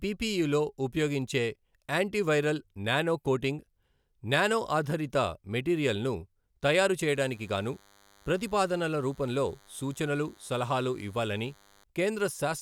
పిపిఇలో ఉపయోగించే anti viral nano coating, nano ఆధారిత మెటీరియల్ను తయారు చేయడానికిగాను ప్రతిపాదనల రూపంలో సూచనలు, సలహాలు ఇవ్వాలని కేంద్ర శాస్త్ర